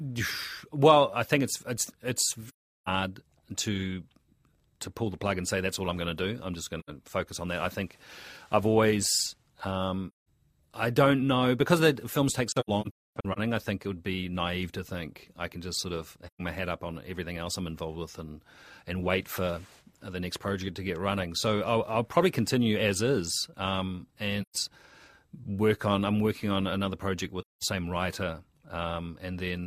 Well, I think it's, it's, it's very hard to to pull the plug and say that's all I'm going to do. I'm just going to focus on that. I think I've always um, I don't know because the films take so long to get up and running. I think it would be naive to think I can just sort of hang my head up on everything else I'm involved with and and wait for the next project to get running. So I'll, I'll probably continue as is um, and work on. I'm working on another project with same writer um, and then